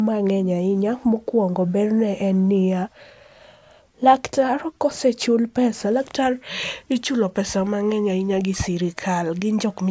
mang'eny ahinya, mokuongo berne en ni ya laktar kosechul pesa, laktar ichulo pesa mang'eny ahinya gi sirikal gin jok ma